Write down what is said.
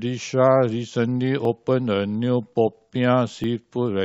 Elisha recently opened a new Popiah Seafood